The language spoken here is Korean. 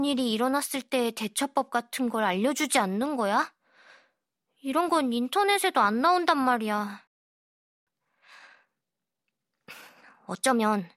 일이 일어났을 때의 대처법 같은 걸 알려주지 않는 거야? 이런 건 인터넷에도 안 나온단 말이야. 어쩌면